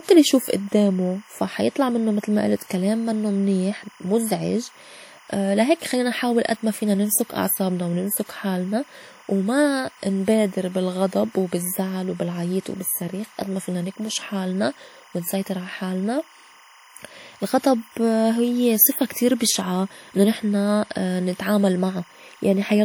يشوف أدّامو فا حيطلع منّو متل ما ألت كلام منّو منيح، مُزعج، لا هيك خلّينا نحاول أد ما فينا نمسُك أعصابنا ونمسُك حالنا وما نبادر بالغضب وبالزّعل وبالعيط وبالصّريخ أد ما فينا نكمُش حالنا ونسيطر عا حالنا. الغضب هيّ صفة كتير بِشعَ إنّو نحن نتعامل معا يعني حيلّا